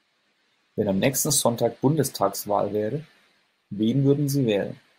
Wenn am nächsten Sonntag Bundestagswahl wäre, wen würden Sie wählen?